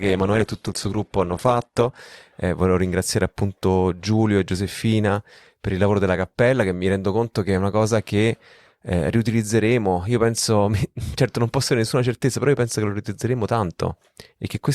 che Emanuele e tutto il suo gruppo hanno fatto. Eh, volevo ringraziare appunto Giulio e Giuseffina per il lavoro della cappella, che mi rendo conto che è una cosa che eh, riutilizzeremo, io penso, certo non posso avere nessuna certezza, però io penso che lo riutilizzeremo tanto e che questo